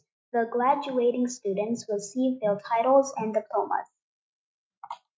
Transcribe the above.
the graduating students receive their titles and diplomas.